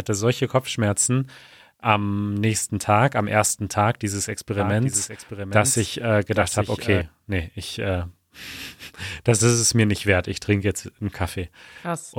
hatte solche Kopfschmerzen am nächsten Tag, am ersten Tag dieses Experiments, dass ich äh, gedacht habe, okay, nee, ich äh, das ist es mir nicht wert. Ich trinke jetzt einen Kaffee. Krass.